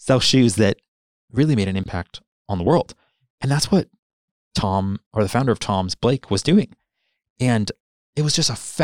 sell shoes that really made an impact on the world. And that's what Tom or the founder of Tom's Blake was doing. And it was just a